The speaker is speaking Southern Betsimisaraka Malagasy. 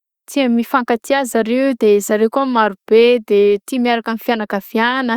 tia mifankatia ry zareo de zareo ko maro be de tia miaraka amin'ny fiagnakaviana